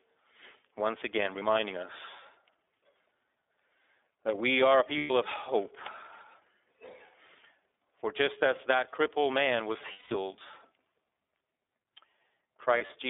once again reminding us that we are a people of hope. For just as that crippled man was healed, Christ